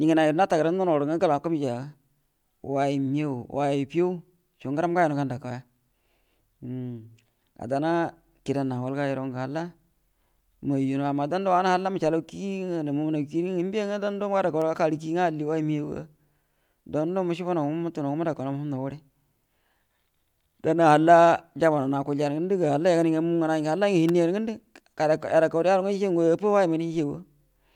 ngənay guəro netəgərə ngwə nənorə ngə ngəlaw kəm gəa, way məyau way fəyau co ngəram ngayo nga nədakauya uhm ganan’a kiedan awal ga yərogə hall manjuənau, amma dando wanal ha məcəallau kie gərə mumə naw kie muli hiembe ngə dando yada kau ya kagərə kie ngwə alli gə way mə yau ga danido məcəabunaw ngwə mutunau məda kau naw mhəmnaw danna halla jaban nan akulja ya rə ngənduə, ga, halla yugənay ngamu nganay gə halla gə hinnəyarə ngandə, yaakau gərə yaruə ngwə, yəce affah ngoyu way mənie yəcəaguwa